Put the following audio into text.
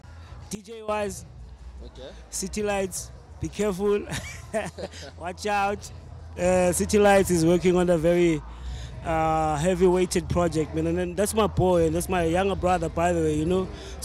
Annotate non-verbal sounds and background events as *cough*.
DJ wise, okay. city lights, be careful, *laughs* watch out. Uh, city lights is working on a very uh, heavy weighted project, man. And that's my boy, and that's my younger brother, by the way, you know.